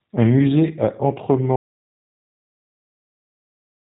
Un musée à Entremont-le-Vieux l'histoire